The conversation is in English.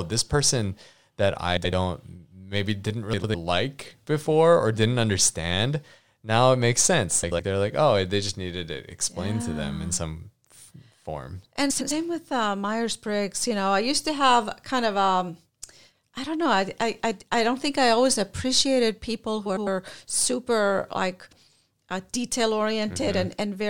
this person that I don't maybe didn't really like before or didn't understand now it makes sense. Like they're like, oh, they just needed it explained yeah. to them in some f- form. And same with uh, Myers Briggs. You know, I used to have kind of um, I don't know. I, I I don't think I always appreciated people who were super like uh, detail oriented mm-hmm. and and very